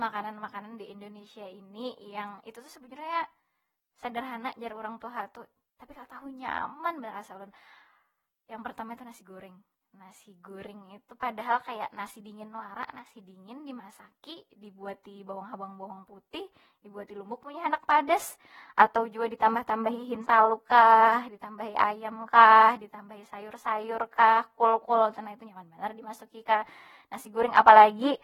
makanan- makanan di indonesia ini yang itu tu sebujurnya sederhana jar urang tuha tu. Tapi kada tahu, nyaman banar asa ulun. Yang pertama itu nasi goreng. nasi goreng itu padahal kaya nasi dingin wara, nasi dingin dimasaki dibuati bawang habang, bawang putih, dibuati lumbuk munnya handak padas. Atau jua ditambah- tambahi hintalu kah, ditambahi ayam kah, ditambahi sayur- sayur kah, kol- kol tah itu nyaman banar dimasuki ka nasi goreng. Apalagi